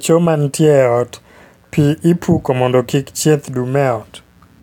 choo ma nitie e ot, pii ipuko mondo kik chieth dum e ot